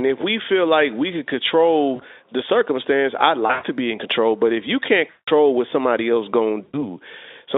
if we feel like we could control the circumstance, I'd like to be in control. But if you can't control what somebody else gonna do,